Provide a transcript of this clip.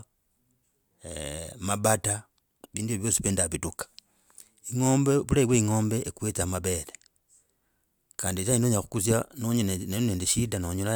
mabada vindu hivi vyosi ndio ndavituga eng’ombe vulahi vwe eng’ombe ikuhetsa mavele kandi saa yino enyela kukusya, nonyi, noli nende shida, nonyola